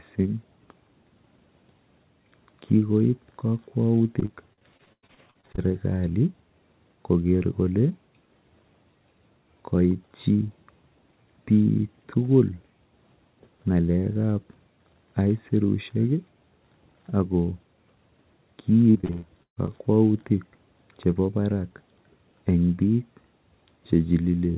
Kikoip kakwautik serikali koker kole kaitchi biik tugul ng'alekap aisurushek ako kiipe kakwautik chemi barak eng biik chechilile.